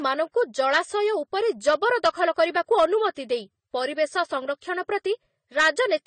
ଜଳାଶୟ ଉପରେ ଜବରଦଖଲ କରିବାକୁ ଅନୁମତି ଦେଇ ପରିବେଶ ସଂରକ୍ଷଣ ପ୍ରତି ରାଜନେତାଙ୍କ